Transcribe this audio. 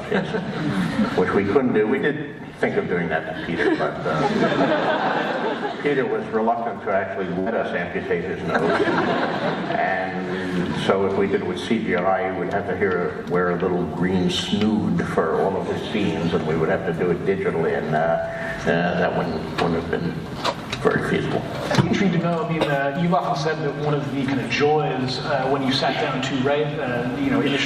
Yes, which we couldn't do. We did think of doing that to Peter, but uh, Peter was reluctant to actually let us amputate his nose. And so if we did it with CGI, we would have to here wear a little green snood for all of his scenes, and we would have to do it digitally, and uh, uh, that wouldn't, wouldn't have been very feasible. I'm intrigued to know, I mean, uh, you've often said that one of the kind of joys uh, when you sat down to write, uh, you know, initially